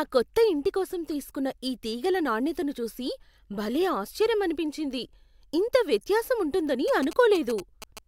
కొత్త ఇంటి కోసం తీసుకున్న ఈ తీగల నాణ్యతను చూసి భలే ఆశ్చర్యమనిపించింది. ఇంత వ్యత్యాసం ఉంటుందని అనుకోలేదు!